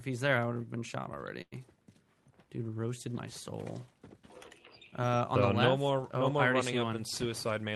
he's there, I would have been shot already. Dude roasted my soul. Uh, on so the left. No oh, more, oh, no more running up one. and suicide